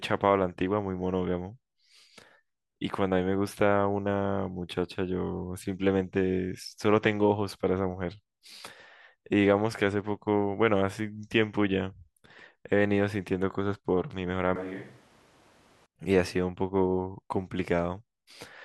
chapado a la antigua, muy monógamo. Y cuando a mí me gusta una muchacha, yo simplemente s- solo tengo ojos para esa mujer. Y digamos que hace poco, bueno, hace un tiempo ya, he venido sintiendo cosas por mi mejor amiga y ha sido un poco complicado,